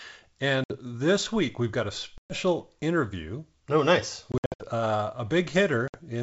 And this week we've got a special interview. Oh, nice. With uh, a big hitter in